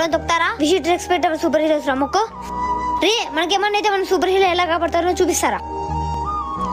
ఎవరైనా తొక్కుతారా విషిట్ ఎక్స్పెక్ట్ సూపర్ హీరోస్ రా మొక్కో రే మనకేమన్నా అయితే మన సూపర్ హీరో ఎలా కాపాడతారో చూపిస్తారా